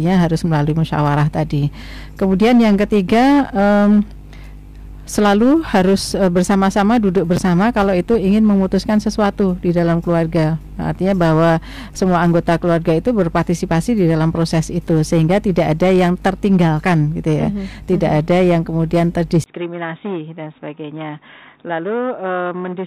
Artinya harus melalui musyawarah tadi. Kemudian yang ketiga um, selalu harus uh, bersama-sama duduk bersama kalau itu ingin memutuskan sesuatu di dalam keluarga. Artinya bahwa semua anggota keluarga itu berpartisipasi di dalam proses itu sehingga tidak ada yang tertinggalkan gitu ya. Mm -hmm. Tidak mm -hmm. ada yang kemudian terdiskriminasi dan sebagainya. Lalu uh,